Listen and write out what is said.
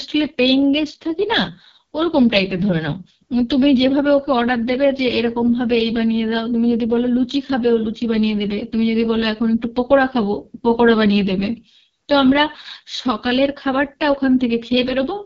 হোস্টেলে paying guest থাকি না ওরকম টাইপের ধরে নাও তুমি যেভাবে ওকে অর্ডার দেবে যে এরকম ভাবে এই বানিয়ে দাও তুমি যদি বলো লুচি খাবে ও লুচি বানিয়ে দেবে তুমি যদি বলো এখন একটু পকোড়া খাবো পকোড়া বানিয়ে দেবে তো আমরা সকালের খাবারটা ওখান থেকে খেয়ে বেরোবো